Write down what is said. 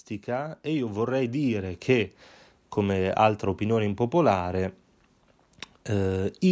artistica e io vorrei dire che, come altra opinione impopolare, eh, i